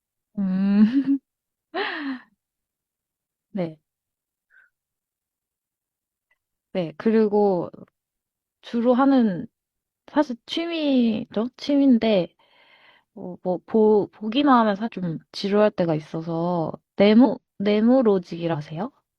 음, 네. 네. 그리고 주로 하는 사실 취미죠? 취미인데, 어, 뭐, 보, 보기만 하면 좀 지루할 때가 있어서, 네모, 네모로직이라고 아세요?